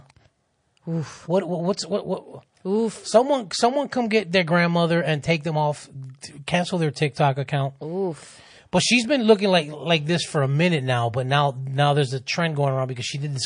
Oof. What, what what's what what Oof. Someone someone come get their grandmother and take them off cancel their TikTok account. Oof. But she's been looking like like this for a minute now, but now now there's a trend going around because she did this